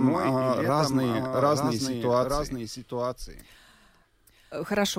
и летом а, разные, разные ситуации.